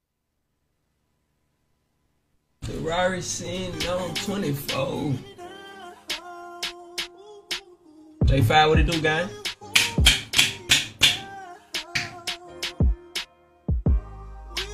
Ferrari sin on 24. J5, what it do, guy?